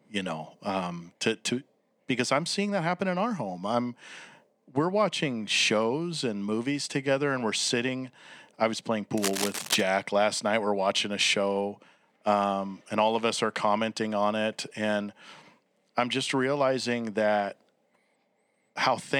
you know, um, to to because I'm seeing that happen in our home. I'm we're watching shows and movies together, and we're sitting. I was playing pool with Jack last night. We're watching a show, um, and all of us are commenting on it. And I'm just realizing that how